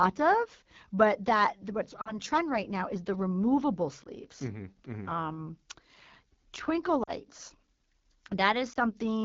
of but that what's on trend right now is the removable sleeves mm-hmm, mm-hmm. Um, twinkle lights that is something